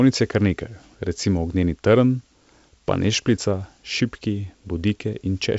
je kar nekaj, recimo ognjeni trn, panešpljica, šipki, bodike in